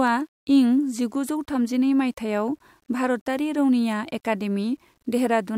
इं जिगुजौ थामजिनै मायथाइयाव भारतारि रौनिया एकादेमि, देहरादुनाव